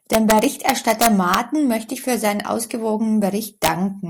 Dem Berichterstatter Maaten möchte ich für seinen ausgewogenen Bericht danken.